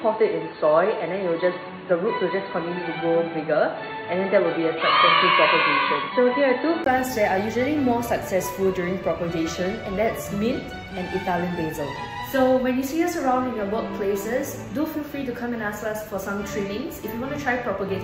pot it in soil and then you'll just the roots will just continue to grow bigger and then that will be a successful propagation. So here are two plants that are usually more successful during propagation and that's mint and Italian basil. So when you see us around in your workplaces, do feel free to come and ask us for some trimmings if you want to try propagating